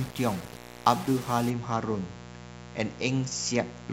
Teong Abdul Halim Haron and Eng Siak